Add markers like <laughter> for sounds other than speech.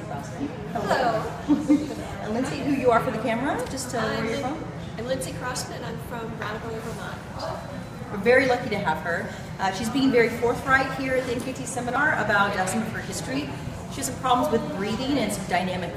Crossman. Hello. <laughs> and Lindsay, say who you are for the camera, just to where you're from. I'm Lindsay Crossman and I'm from Brattleboro, Vermont. We're very lucky to have her. Uh, she's being very forthright here at the NKT seminar about uh, some of her history. She has some problems with breathing and some dynamic